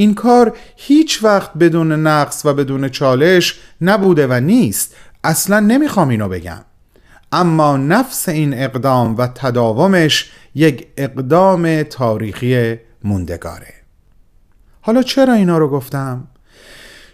این کار هیچ وقت بدون نقص و بدون چالش نبوده و نیست اصلا نمیخوام اینو بگم اما نفس این اقدام و تداومش یک اقدام تاریخی موندگاره حالا چرا اینا رو گفتم؟